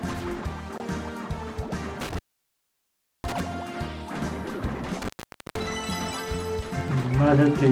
para la